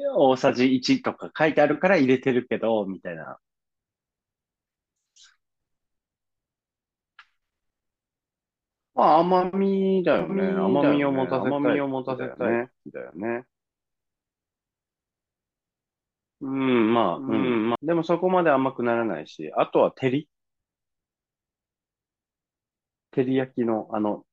大さじ1とか書いてあるから入れてるけど、みたいな。まあ、甘みだよね。甘みを持たせたい時だよね。うん、まあ、うん。でもそこまで甘くならないし、あとは照り照り焼きの、あの、